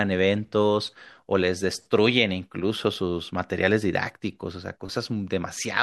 eventos o les destruyen incluso sus materiales didácticos, o sea, cosas demasiado,